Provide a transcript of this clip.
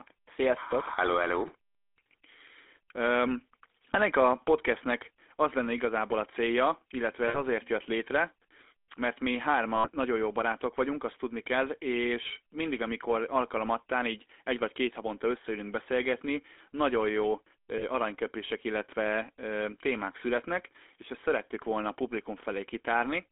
Sziasztok! Hello, hello! Um, ennek a podcastnek az lenne igazából a célja, illetve ez azért jött létre, mert mi hárman nagyon jó barátok vagyunk, azt tudni kell, és mindig, amikor alkalomattán így egy vagy két havonta összeülünk beszélgetni, nagyon jó aranyköpések, illetve témák születnek, és ezt szerettük volna a publikum felé kitárni,